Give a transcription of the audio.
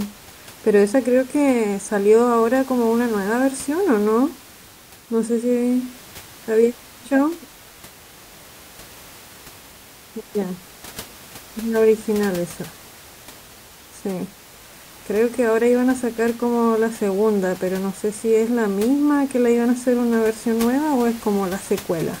Pero esa creo que salió ahora como una nueva versión, ¿o no? No sé si había escuchado. La original esa, sí. Creo que ahora iban a sacar como la segunda, pero no sé si es la misma que la iban a hacer una versión nueva o es como la secuela,